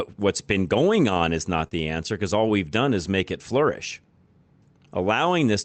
what, what's been going on is not the answer because all we've done is make it flourish. Allowing this